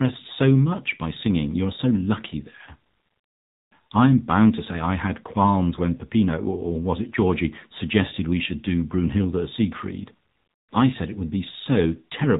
so much by singing. You are so lucky there. I am bound to say I had qualms when Peppino, or was it Georgie, suggested we should do Brunhilde Siegfried. I said it would be so terribly